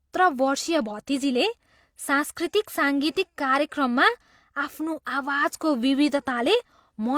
वर्षीया भतिजीले सांस्कृतिक साङ्गीतिक कार्यक्रममा आफ्नो आवाजको विविधताले